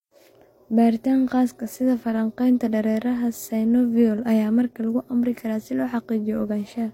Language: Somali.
Baadhitaan khaas ah, sida falanqaynta dareeraha synovial, ayaa markaa lagu amri karaa si loo xaqiijiyo ogaanshaha.